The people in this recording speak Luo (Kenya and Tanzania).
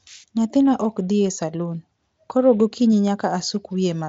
Nyathina ok dhi e salun, koro gokinyi nyaka asuk wiye